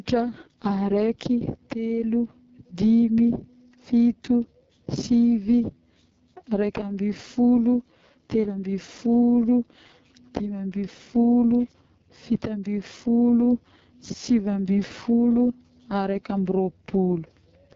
Araiky, telo, dimy, fito, sivy, araikambefolo, teloambefolo, dimambefolo, fitoambefolo, siviambefolo, araikambiroapolo